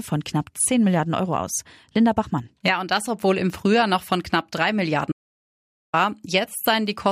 von knapp 10 Milliarden Euro aus. Linda Bachmann. Ja, und das, obwohl im Frühjahr noch von knapp 3 Milliarden war. Jetzt seien die